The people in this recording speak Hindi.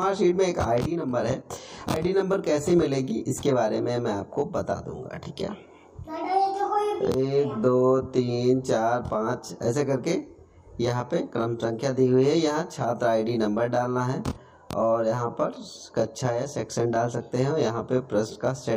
ओमार सीट में एक आईडी नंबर है आईडी नंबर कैसे मिलेगी इसके बारे में मैं आपको बता दूंगा ठीक है एक दो तीन चार पाँच ऐसे करके यहाँ पे क्रम संख्या दी हुई है यहाँ छात्र आई नंबर डालना है और यहाँ पर कक्षा या सेक्शन डाल सकते हैं और यहाँ पे प्रश्न का सेट